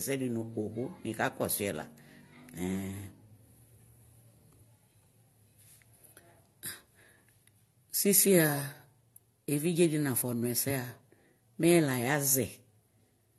ɛsɛdɩ nɔ oho nɩka kɔsʋ yɛla ɛɛ sisia evidʒedɩ nafɔ nʋ ɛsɛa mɛ yɛla yaʒɛ